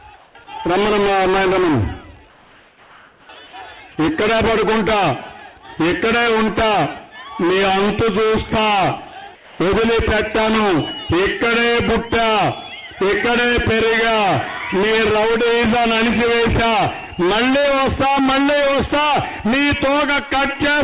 రమ్మనమ్మా అమ్మాయి ఇక్కడే పడుకుంటా ఇక్కడే ఉంటా మీ అంతు చూస్తా వదిలిపెట్టను ఇక్కడే పుట్టా ఇక్కడే పెరిగా మీ రౌడీజాన్ని అణిచివేశా మళ్ళీ వస్తా మళ్ళీ వస్తా నీ తోక కట్